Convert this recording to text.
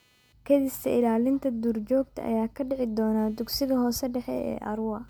Kediska ilaalinta duurjoogta ayaa ka dhici doona dugsiga hoose dhexe ee Arua.